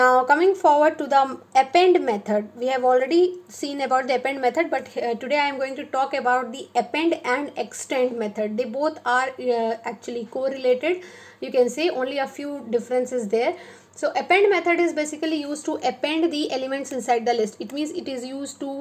Now coming forward to the append method. We have already seen about the append method but uh, today I am going to talk about the append and extend method. They both are uh, actually correlated. You can say only a few differences there. So append method is basically used to append the elements inside the list. It means it is used to